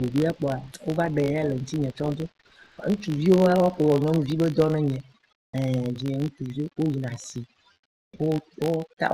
goɖoea kpoa wova ɖe eya le ŋtinye tsɔ dzo. Kpoa ŋtsuviwoa, woawo kpoe wɔ nyɔnuvi be dɔ ne nyae, ein vinye ŋtsuviwo wo yina asi, wo wɔna